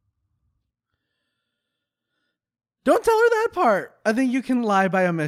Don't tell her that part. I think you can lie by